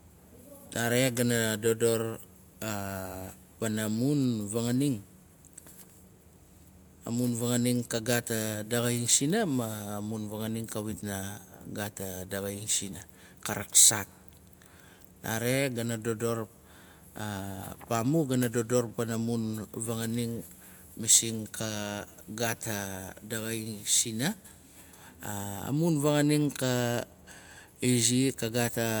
Nare gana dodor wana mun vanganing. mun fanganing ka gaat a daxaing sina. ma mun fanganing kawit na gaat a daxaing sina. Ka raksaat! Nare gana dodor pamu gana dodor paina mun fanganing kamasing ka gaat a daxaing sina. Amun fanganing ka izi. ka gaat